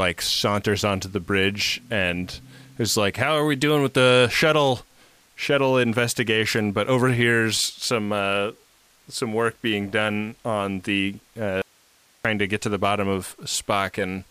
like saunters onto the bridge and is like, "How are we doing with the shuttle?" Shuttle investigation, but overhears some uh, some work being done on the uh, trying to get to the bottom of Spock and